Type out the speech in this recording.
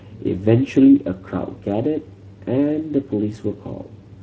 eventually a crowd gathered and the police were called